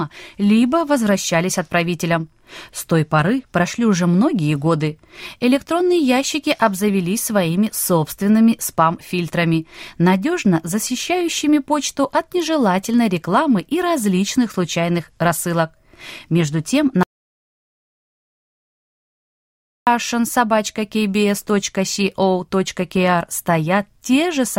либо возвращались отправителям. С той поры прошли уже многие годы. Электронные ящики обзавелись своими собственными спам-фильтрами, надежно защищающими почту от нежелательной рекламы и различных случайных рассылок. Между тем, на russiansobachkakbs.co.kr стоят те же